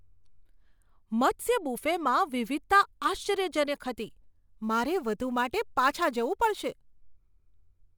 મત્સ્ય બુફેમાં વિવિધતા આશ્ચર્યજનક હતી! મારે વધુ માટે પાછા જવું પડશે.